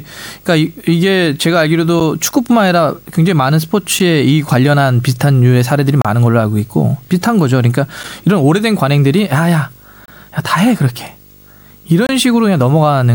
그러니까 이게 제가 알기로도 축구뿐만 아니라 굉장히 많은 스포츠에 이 관련한 비슷한 류의 사례들이 많은 걸로 알고 있고 비슷한 거죠. 그러니까 이런 오래된 관행들이 아야 야, 야 다 해 그렇게 이런 식으로 그냥 넘어가는